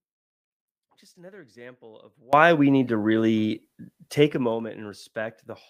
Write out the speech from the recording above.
why we need to really take a moment and respect the